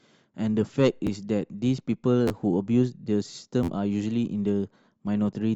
and the fact is that these people who abuse the system are usually in the minority